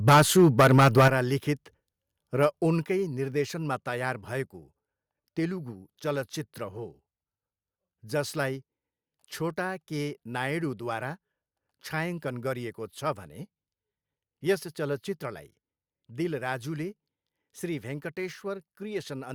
बासु बर्माद्वारा लिखित र उनकै निर्देशनमा तयार भएको तेलुगु चलचित्र हो, जसलाई छोटा के नायडूद्वारा छायाङ्कन गरिएको छ भने यस चलचित्रलाई दिल राजुले श्री भेङ्कटेस्वर क्रिएसनअन्तर्गत